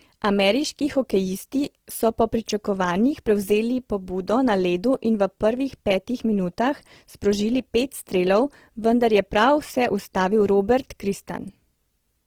Ameriški hokejisti so po pričakovanjih prevzeli pobudo na ledu in v prvih petih minutah sprožili pet strelov, vendar je prav vse ustavil Robert Kristan.